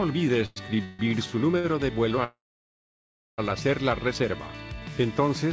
olvide escribir su número de vuelo al hacer la reserva. Entonces,